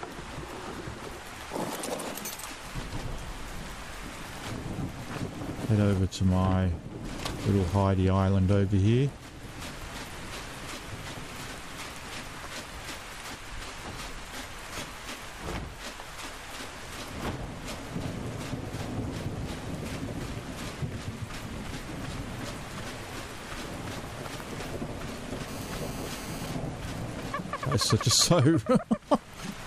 Head over to my little hidey island over here. are just so... it's